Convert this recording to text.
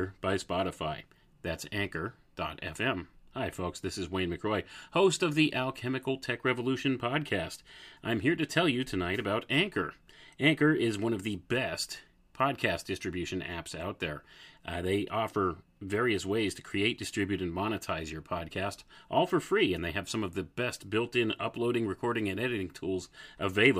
by Spotify. That's anchor.fm. Hi, folks. This is Wayne McRoy, host of the Alchemical Tech Revolution podcast. I'm here to tell you tonight about Anchor. Anchor is one of the best podcast distribution apps out there. Uh, they offer various ways to create, distribute, and monetize your podcast, all for free, and they have some of the best built in uploading, recording, and editing tools available